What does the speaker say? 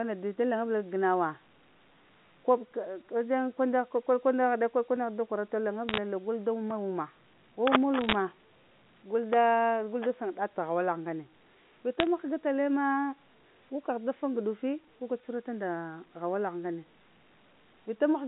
ŋgane vita laŋablal g'nawa, koɓ k? Wadzen koɓ kwa ndegh koɓ kwandegh kak da kwarata laŋabla lo gul da wuma-wuma, wawumal wuma gul daa, gul da saŋa ɗa t’ ha wa lagh ŋgane, vita mahga tale ma gu kagh da fa ŋguɗufi gu ka cuhurata nda hawalagh ŋgane. Vita mahga